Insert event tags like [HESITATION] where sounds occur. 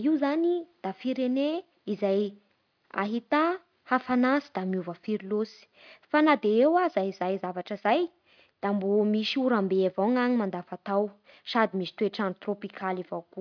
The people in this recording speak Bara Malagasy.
io zany da firene izay [HESITATION] ahità hafanà tsy da miova firy loatsy. Fa na dia eo aza izay zavatra izay da mbô misy oram-be avao ny agny mandavatao sady misy toetr'andro trôpikaly avao